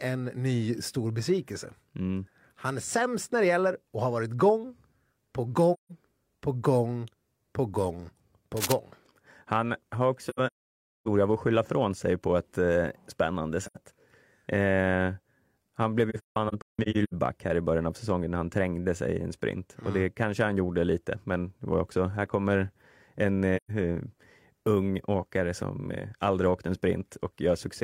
en ny stor besvikelse. Mm. Han är sämst när det gäller och har varit gång på gång, på gång, på gång, på gång. Han har också en liten historia av att skylla från sig på ett eh, spännande sätt. Eh, han blev ju förbannad på Mühlback här i början av säsongen när han trängde sig i en sprint. Mm. Och det mm. kanske han gjorde lite, men det var också, här kommer en eh, eh ung åkare som eh, aldrig åkt en sprint och gör succé